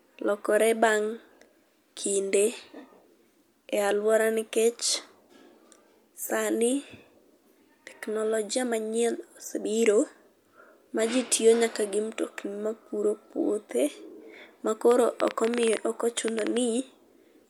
bang kinde e aluora nikech sani teknolojia manyien osebiro ma jii tiyo nyaka gi mtokni mapuro puothe makonro ok omiyo, ok ochuno ni